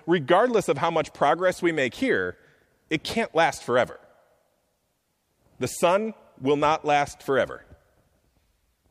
regardless of how much progress we make here, it can't last forever. The sun will not last forever.